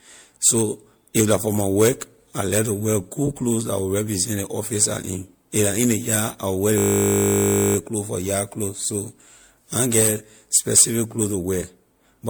so if la for my work I like to wear good clothes la will represent ley office la I in if la in ley yard I will wear ley clothes for yard clothes so I na get specific clothes to wear but